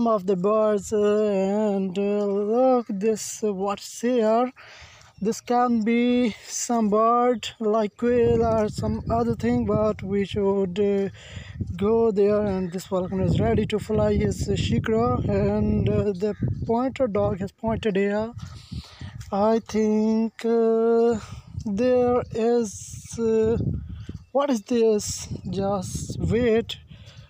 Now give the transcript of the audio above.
of the birds uh, and uh, look this uh, what's here this can be some bird like quail or some other thing but we should uh, go there and this falcon is ready to fly his uh, shikra and uh, the pointer dog has pointed here i think uh, there is uh, what is this just wait